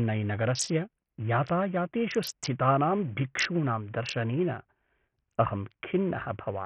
चेन्नैनगरस्य यातायातेषु स्थितानां भिक्षूणां दर्शनेन अहं खिन्नः भवामि।